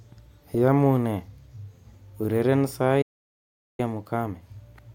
Yamunee, ureren saitab Mukami